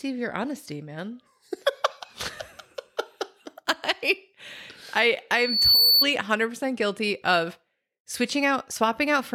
your honesty, man. I, I am totally 100% guilty of switching out, swapping out